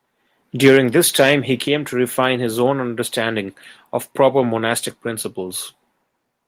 During this time, he came to refine his own understanding of proper monastic principles.